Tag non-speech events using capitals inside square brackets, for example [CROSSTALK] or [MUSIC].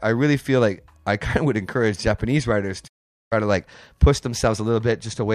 I really feel like I [LAUGHS] kind of would encourage Japanese writers to like push themselves a little bit just away